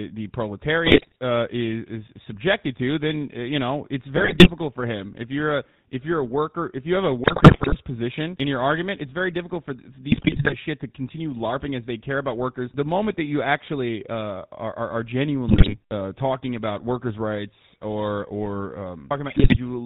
the proletariat uh, is, is, subjected to, then uh, you know it's very difficult for him. If you're a if you're a worker, if you have a worker first position in your argument, it's very difficult for, th- for these pieces of shit to continue larping as they care about workers. The moment that you actually uh, are, are, genuinely uh, talking about workers' rights or or um, talking about individual